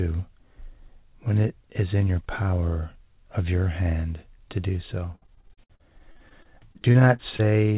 due, when it is in your power of your hand to do so. Do not say